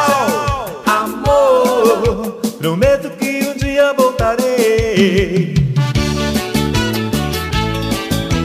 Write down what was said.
voltarei.